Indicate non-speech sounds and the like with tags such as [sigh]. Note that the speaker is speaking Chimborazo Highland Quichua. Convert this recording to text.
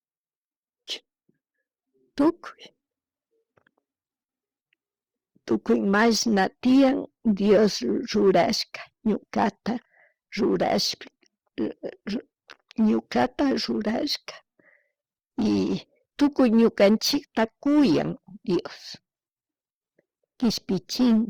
tukuy, tukuy mashna tiyan Dios rurashka ñukata, rurashpi, ñukata rurashka [noise] y tukuy ñukanchikta kuyan Dios, kishpichin